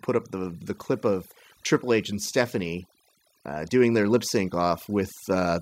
put up the, the clip of Triple H and Stephanie uh, doing their lip sync off with uh,